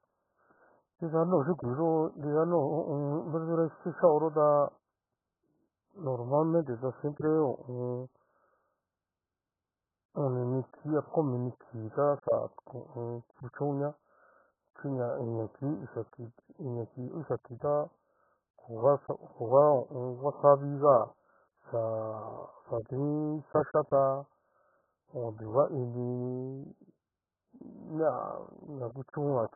Nrida no yuku yo'o nrida no ho o on. verdura kixao yo'o ta normamente ta siempre ho o on. oni ni kii a komi ni kii tá, taxa ho o on. kuchó chi ña iño kii uxa kii, ta kogaxa vaxaviga xaaa xadin xaxhíata ta aduga ini. nea na kuchónga